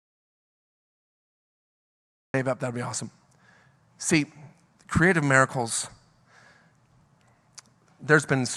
Dave up, that'd be awesome. See, creative miracles. There's been